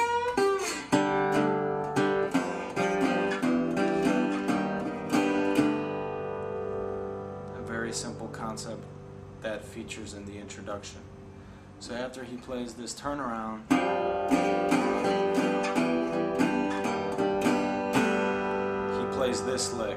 A very simple concept that features in the introduction. So after he plays this turnaround, he plays this lick